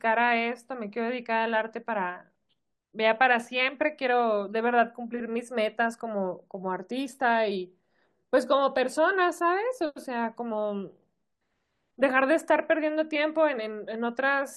a esto, me quiero dedicar al arte para, vea para siempre, quiero de verdad cumplir mis metas como, como artista y pues como persona, ¿sabes? O sea, como dejar de estar perdiendo tiempo en, en, en otras